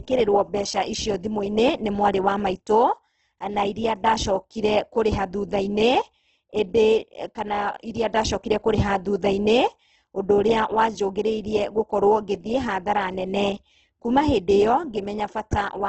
gwĩkĩrĩrwo mbeca icio thimũ-iinĩ nĩ mwarĩ wa maitũ na iria ndacokire kũrĩha thutha-inĩ, ĩndĩ, kana iria ndocokire kũrĩha thutha-inĩ, ũndũ ũrĩa wanjũngĩrĩirie gũkorwo ngĩthiĩ hathara nene. Kuma hĩndĩ ĩo ngĩmenya bata wa